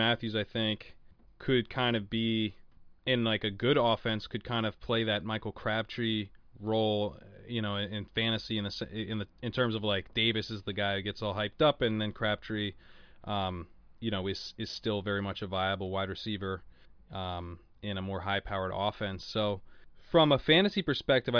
Matthews, I think, could kind of be in like a good offense could kind of play that Michael Crabtree role, you know, in, in fantasy in the in the in terms of like Davis is the guy who gets all hyped up, and then Crabtree, um, you know, is is still very much a viable wide receiver um, in a more high powered offense. So from a fantasy perspective, I